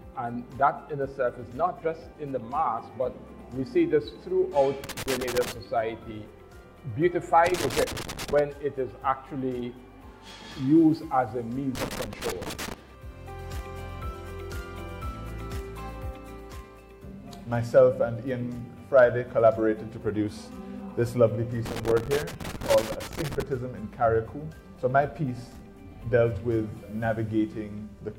And that in itself is not just in the mass, but we see this throughout Grenada society. Beautify the whip when it is actually used as a means of control. myself and Ian Friday collaborated to produce this lovely piece of work here called A Syncretism in Carriacou. So my piece dealt with navigating the